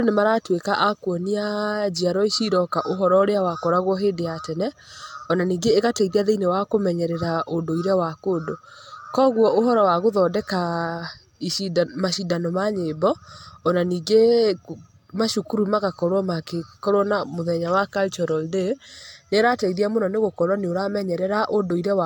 nĩ maratuĩka a kuonia njiaro ici iroka ũhoro ũrĩa wakoragwo hĩndĩ ya tene. Ona ningĩ ĩgateithia kũmenyerera ũndũire wa kũndũ. Kũguo ũhora wa gũthondeka macindano ma nyĩmbo, ona ningĩ macukuru magakorwo magĩkorwo na mũthenya wa cultural day nĩ ĩrateithia mũno nĩ gũkorwo nĩ ũramenyerera ũndũire wa